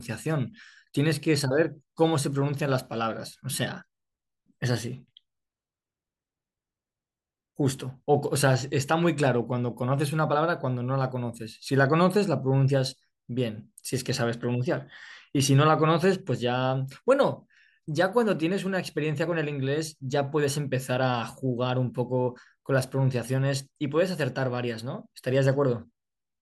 pronunciación. Tienes que saber cómo se pronuncian las palabras. O sea, es así. Justo. O, o sea, está muy claro cuando conoces una palabra, cuando no la conoces. Si la conoces, la pronuncias bien, si es que sabes pronunciar. Y si no la conoces, pues ya... Bueno, ya cuando tienes una experiencia con el inglés, ya puedes empezar a jugar un poco con las pronunciaciones y puedes acertar varias, ¿no? ¿Estarías de acuerdo?